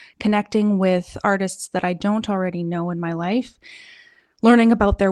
connecting with artists that I don't already know in my life, learning about their